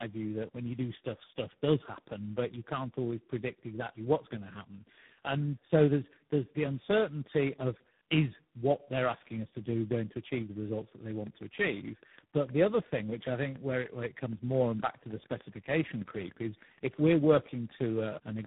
view that when you do stuff stuff does happen but you can't always predict exactly what's going to happen and so there's there's the uncertainty of is what they're asking us to do going to achieve the results that they want to achieve? But the other thing, which I think where it, where it comes more and back to the specification creep, is if we're working to a, uh, an